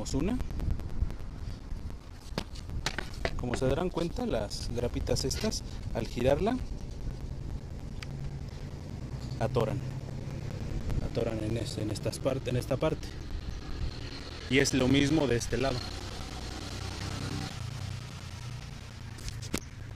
una como se darán cuenta las grapitas estas al girarla atoran atoran en, en, estas en esta parte y es lo mismo de este lado